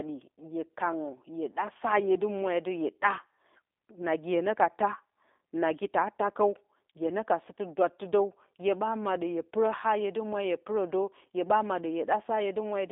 maddi hye kangyo hye ɗa sa hye du mwə ati hye ɗa nagi hyenə ka joa nagi ta taa kəw hyenəka sutɨ dwattɨ dəw, hye ɓa maddə hye puro haa hye du mua hye pun də hye maddə hye ɗa sa hye dɨ mwa atɨ